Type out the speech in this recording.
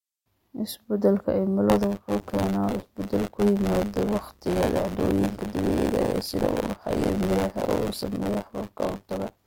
Isbeddelka cimiladu wuxuu keenaa isbeddel ku yimaada waqtiga dhacdooyinka dabiiciga ah, sida ubaxa iyo miraha, oo saameeya hababka cuntada.